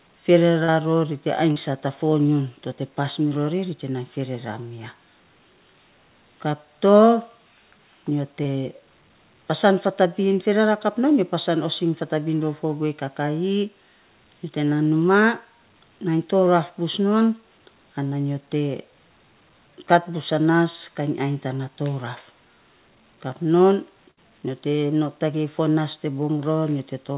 Ferera ror, ri te aisait a fo nyiun. Pass mirori, ri te nai ferera mi ya. Kap to pasan fatabiny ferera kap non nyo pasan osing fatabin rou fo guei kakaii, nyo te naa numaa. Nainy touraf bus non ana nyo te kat bus a nas kain ainy tana touraf kap non nyo te tagei fo nas te bong ror nyo te